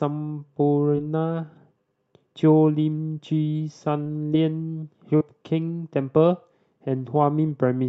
Sampurna Cheo Lim Chin Sun Lian Hup Keng Temple and Huamin Primary